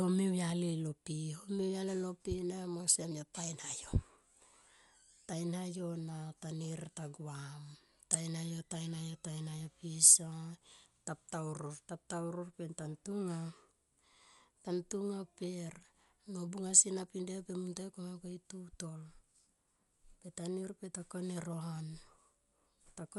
home auyali lelope, home au yalile lope na em sem yo ta in hayom tai in ha yo na ta nirta guam. Ta in haoy, ta in nayo, ta in hayo, ta in hayo pisa ta pu ta urur ta pu ta urur petan tonga, tan tonga pen nobung asi na pindia yo pe muntua yo komia i tuto peta nir peta ko no han to